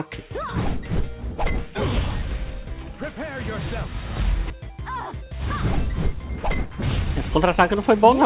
Ok. Esse contra-ataque não foi bom não,